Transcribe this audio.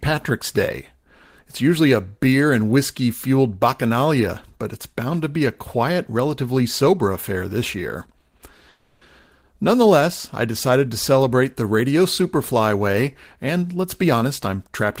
Patrick's Day. It's usually a beer and whiskey fueled bacchanalia, but it's bound to be a quiet, relatively sober affair this year. Nonetheless, I decided to celebrate the Radio Superfly way, and let's be honest, I'm trapped